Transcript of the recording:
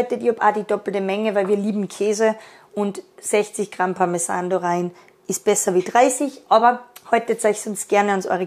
Ich habe auch die doppelte Menge, weil wir lieben Käse und 60 Gramm Parmesan da rein ist besser wie 30, aber heute zeige ich es uns gerne ans